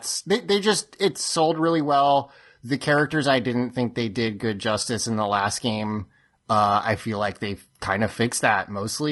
that's, they, they just, it sold really well. The characters I didn't think they did good justice in the last game. Uh, I feel like they kind of fixed that mostly.